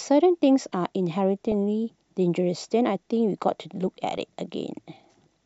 certain things are inherently dangerous then I think we got to look at IT again